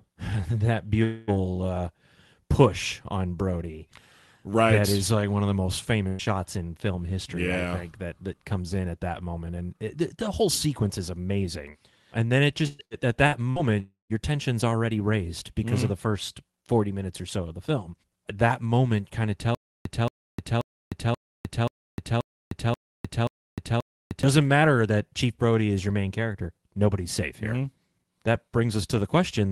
that beautiful uh, push on Brody. Right. That is like one of the most famous shots in film history. I think that that comes in at that moment, and it, the, the whole sequence is amazing. And then it just at that moment, your tension's already raised because mm. of mm-hmm. the first 40 minutes or so of the film that moment kind of tells Doesn't matter that Chief Brody is your main character. Nobody's safe here. Mm-hmm. That brings us to the question